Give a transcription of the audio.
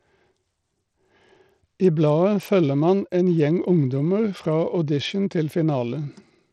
I bladet følger man en gjeng ungdommer fra audition til finale.